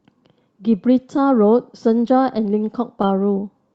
Gibraltar Road Senja and Lengkok Bahru